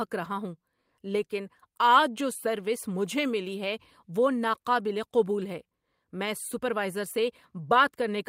رہا ہوں لیکن آج جو سروس مجھے ملی ہے وہ ناقابل قبول ہے۔ میں سپروائزر سے بات کرنے